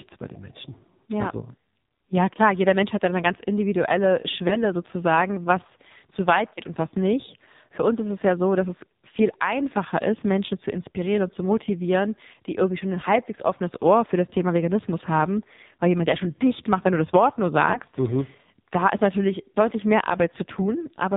bei den Menschen. Ja. Also ja, klar, jeder Mensch hat eine ganz individuelle Schwelle sozusagen, was zu weit geht und was nicht. Für uns ist es ja so, dass es viel einfacher ist, Menschen zu inspirieren und zu motivieren, die irgendwie schon ein halbwegs offenes Ohr für das Thema Veganismus haben, weil jemand, der schon dicht macht, wenn du das Wort nur sagst, mhm da ist natürlich deutlich mehr Arbeit zu tun, aber